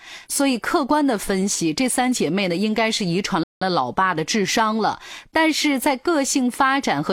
所以，客观的分析，这三姐妹呢，应该是遗传了老爸的智商了。但是在个性发展和